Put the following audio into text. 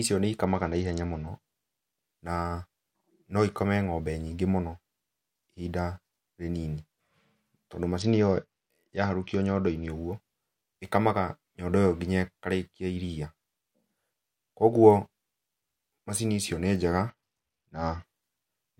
icio nĩikamaga na ihenya mũno na no ikame ng'ombe nyingĩ mũno ihinda rĩnini tondũ macini ĩyo yaharũkio nyondo-inĩ ũguo ĩkamaga nyondo ĩyo nginya ĩkarĩkia iria. Koguo macini icio nĩ njega na